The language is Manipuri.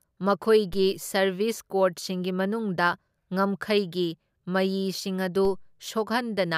ꯃꯈꯣꯏꯒꯤ ꯁꯔꯚꯤꯁ ꯀꯣꯔꯠꯁꯤꯡꯒꯤ ꯃꯅꯨꯡꯗ ꯉꯝꯈꯩꯒꯤ ꯃꯌꯤꯁꯤꯡ ꯑꯗꯨ ꯁꯣꯛꯍꯟꯗꯅ